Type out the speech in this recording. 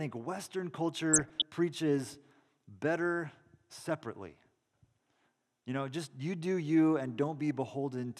think Western culture preaches better separately. You know, just you do you and don't be beholden